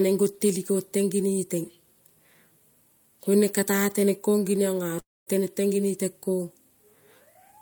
nanen gonteli konte geneten koin nen kate geniona, oro tenen kon ten gene ten kona